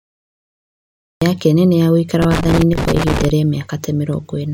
yake nene ya gũikara wathani-inĩ kwa ihinda rĩa mĩaka ta mĩrongo ĩna.